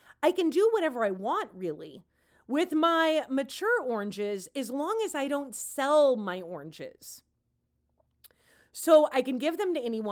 I can do whatever I want, really, with my mature oranges as long as I don't sell my oranges. So I can give them to anyone